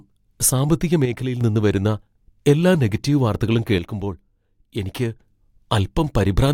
സാമ്പത്തിക മേഖലയിൽ നിന്ന് വരുന്ന എല്ലാ നെഗറ്റീവ് വാർത്തകളും കേൾക്കുമ്പോൾ എനിക്ക് അൽപ്പം പരിഭ്രാന്തി